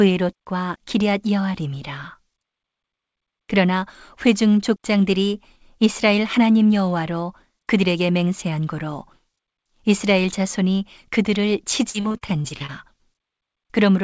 브에롯과 기리앗 여아림이라. 그러나 회중 족장들이 이스라엘 하나님 여호와로 그들에게 맹세한 고로 이스라엘 자손이 그들을 치지 못한지라. 그러므로